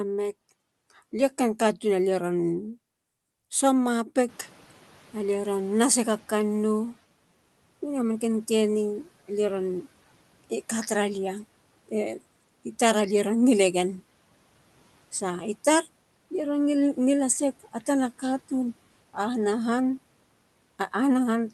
mek. lia ken katun a lie ron somapik. alie ron nasega kanou. noneya manken keni alie ron,. a ka taralia. i tar alie ron ngilegen. i tar. alie ron ngil haseyek a tana katun i ahana han. ahana han